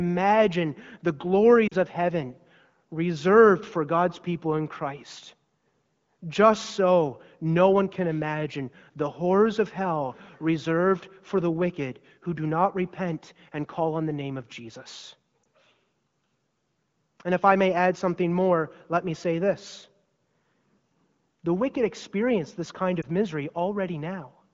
imagine the glories of heaven reserved for God's people in Christ, just so no one can imagine the horrors of hell reserved for the wicked who do not repent and call on the name of Jesus. And if I may add something more, let me say this. The wicked experience this kind of misery already now,